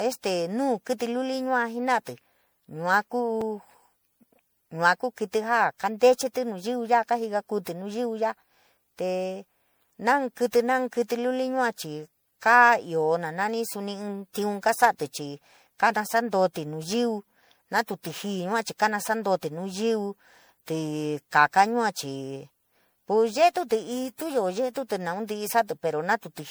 este nuu kítí luli yua jenatí yua kuu, yua kuu kítí jaa kantecheti nayiyy ya’a kajiakutí nayiu ya’a te naa in kítí naa ínn kítí luli yua chii, kaa nasantootí nayiu natu tijii yua kanosantootí, nayiu, tí kaka yua chii po yeyutí ituyo yeyutí naun satí pero natu